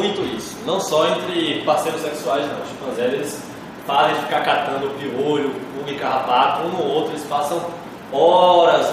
muito isso, não só entre parceiros sexuais, não. Chimpanzés eles fazem ficar catando piolho, o carrapato, um no outro, eles passam horas